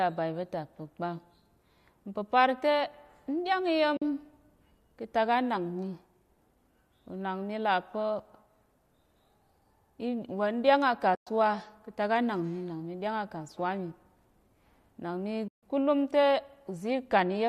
abai va̱ ta pə́k kpa, mpəpar te nɗyáng iya̱m ka̱ tak ánàng mi, unàng mi là pa̱, nɗyáng akasuwa ka̱ tak á nàng mi, unàng mi ɗyáng akasuwa á mi, unàng mi kulúm te uzi i kàn iya̱m,